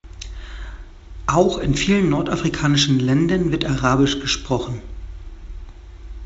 Auch in vielen nordafrikanischen Ländern wird arabisch gesprochen.